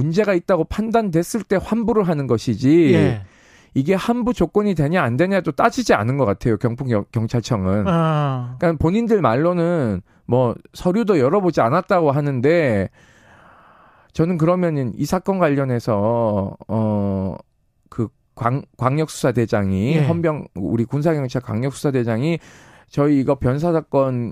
문제가 있다고 판단됐을 때 환불을 하는 것이지 예. 이게 환부 조건이 되냐 안 되냐 또 따지지 않은 것 같아요 경북 경찰청은 아. 그러니까 본인들 말로는 뭐 서류도 열어보지 않았다고 하는데 저는 그러면은 이 사건 관련해서 어그 광역수사대장이 예. 헌병 우리 군사경찰 광역수사대장이 저희 이거 변사 사건이